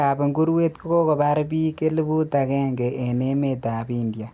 ap nguruwet kokopar pik 1000 en emetap India